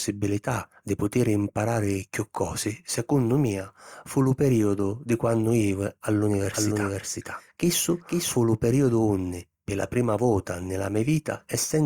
possibilità di putiri mparari chiù cosi, secunnu mia, fu lu perìodu di quannu jivi a l’università. Chissu fu lu perìodu unni pi la prima vota nni la me vita, essennu